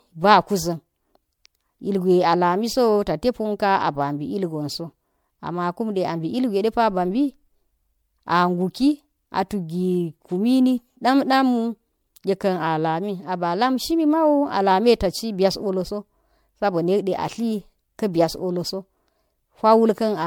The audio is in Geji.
ba kuzhin, ilgwe alami sa̱n ta te punka a bi a mbi ilgon so, am ma kude a mbi ilgwe dep aba ni a n guki a tuk gi kubi a nguki a tuk gi kumi dam dam wo yekan a lamia bi a lam shi ni man a lamiye ta ci ba̱yas wolo so, sabona yek de a tli yka biyaz wolo so, huwawul ka̱n